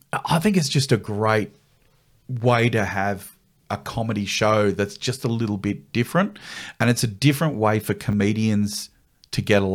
I think it's just a great way to have a comedy show that's just a little bit different, and it's a different way for comedians to get a